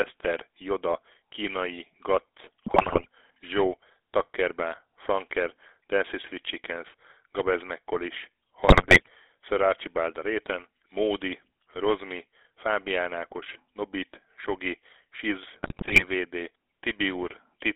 Dester, Joda, Kínai, Gatz, Hanan, Zsó, Takkerbá, Flanker, Dancis with Chickens, Gabez Mekkolis, Hardi, Sir Archibald Réten, Módi, Rozmi, Fábián Ákos, Nobit, Sogi, Siz, CVD, Tibiur,